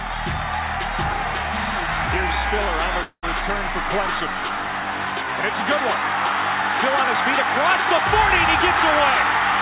return for Clemson. And it's a good one. Still on his feet across the 40, and he gets away.